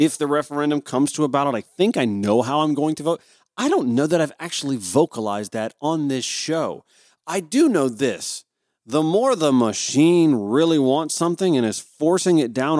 if the referendum comes to a ballot, I think I know how I'm going to vote. I don't know that I've actually vocalized that on this show. I do know this. The more the machine really wants something and is forcing it down